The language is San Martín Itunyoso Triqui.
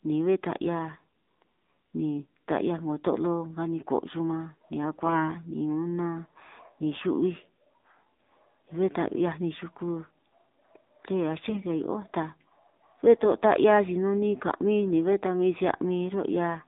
ni bé ta 'hia ni ta 'hiaj 'ngo to'lo, aniko' xuj man ni akua ni unan ni xu'huij bé ta 'hiaj nej xuku, bé aché riñan hioo ta bé to' ta 'hia si nun niin ka'min ni bé ta si a'min ro'hia